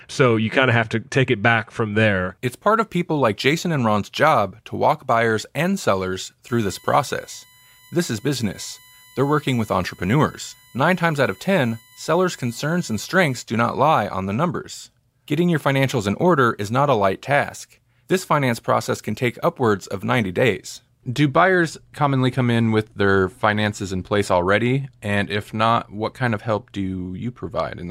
So you kind of have to take it back from there. It's part of people like Jason and Ron's job to walk buyers and sellers through this process. This is business. They're working with entrepreneurs. Nine times out of 10, sellers' concerns and strengths do not lie on the numbers. Getting your financials in order is not a light task. This finance process can take upwards of 90 days do buyers commonly come in with their finances in place already? And if not, what kind of help do you provide in